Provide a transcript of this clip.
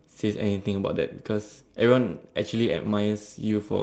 says anything about that because everyone actually admires you for